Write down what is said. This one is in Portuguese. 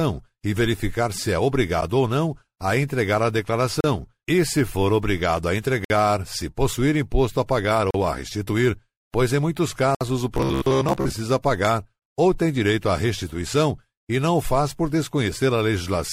e verificar se é obrigado ou não a entregar a declaração. E se for obrigado a entregar, se possuir imposto a pagar ou a restituir, pois em muitos casos o produtor não precisa pagar ou tem direito à restituição e não o faz por desconhecer a legislação